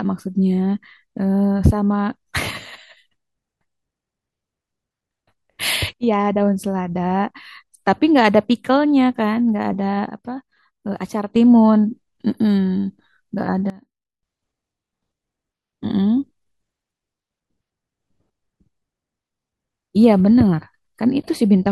maksudnya eh, sama ya daun selada tapi nggak ada pickle-nya kan nggak ada apa eh, acar timun Mm-mm. nggak ada Mm-mm. iya bener kan itu si bintang